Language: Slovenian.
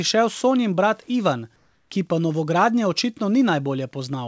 prišel Sonjin brat Ivan, ki pa novogradnje očitno ni najbolje poznal.